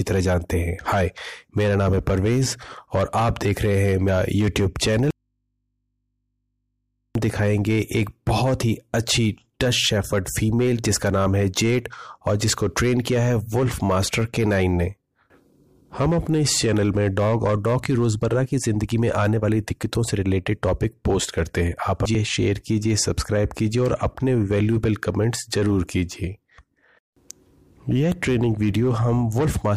तरह जानते हैं हाय मेरा नाम है परवेज़ और आप देख रहे हैं मेरा यूट्यूब चैनल दिखाएंगे एक बहुत ही अच्छी डच शेफर्ड फीमेल जिसका नाम है जेट और जिसको ट्रेन किया है वुल्फ मास्टर के नाइन ने हम अपने इस चैनल में डॉग और डॉग की रोज़मर्रा की ज़िंदगी में आने वाली दिक्कतों से रिलेटेड टॉपिक पोस्ट करते हैं आप ये शेयर कीजिए सब्सक्राइब कीजिए और अपने वैल्यूएबल कमेंट्स ज़रूर कीजिए यह ट्रेनिंग वीडियो हम वुल्फ